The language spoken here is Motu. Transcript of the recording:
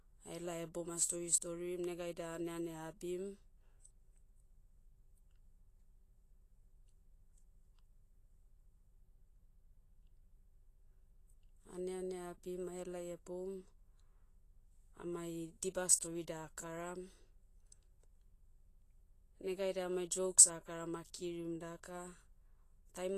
Ahelai eboum ah stori storim negaidia aneane abim. Aneane abim ahelai eboum. Amai, diba storida akaram. Negaidia amai jokes akaram akirim daka. Time